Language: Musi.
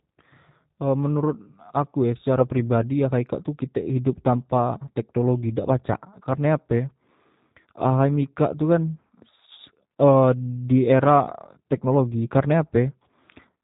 E menorot aku e secara pribadi ahay ikak tu kitek hidop tanpa teknologi idak pacak karne ape ahay mikak tu kan e di era teknologi karne ape